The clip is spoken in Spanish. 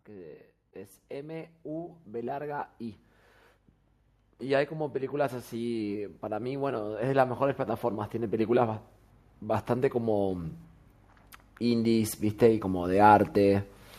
que es M-U-B larga I. Y hay como películas así, para mí, bueno, es de las mejores plataformas. Tiene películas bas- bastante como indies, viste, y como de arte,